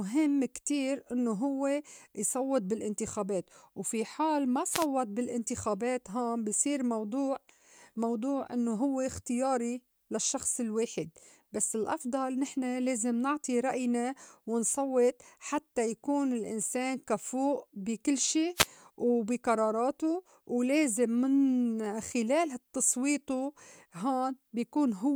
مُهم كتير إنّو هوّ يصوّت بالانتخابات، وفي حال ما صوّت بالانتخابات هون بصير موضوع- موضوع إنّو هوّ اختياري للشّخص الواحد. بس الأفضل نحن لازم نعطي رأينا ونصوّت حتّى يكون الإنسان كفوء بي كل شي وبي قراراته ولازم من خِلال هال تصويته هون بي كون